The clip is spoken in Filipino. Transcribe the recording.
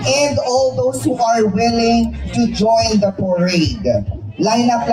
and all those who are willing to join the parade. Line up